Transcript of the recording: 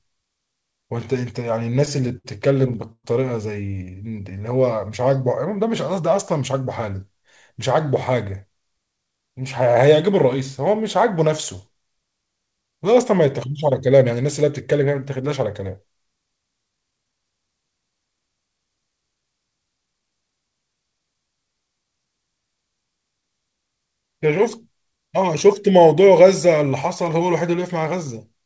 وانت انت يعني الناس اللي بتتكلم بالطريقه زي اللي هو مش عاجبه امام ده مش ده اصلا مش عاجبه حاله مش عاجبه حاجه مش هي- هيعجب الرئيس هو مش عاجبه نفسه ده اصلا ما يتاخدوش على كلام يعني الناس اللي هي بتتكلم هي ما بتاخدلاش على كلام انت شفت اه شفت موضوع غزه اللي حصل هو الوحيد اللي وقف مع غزه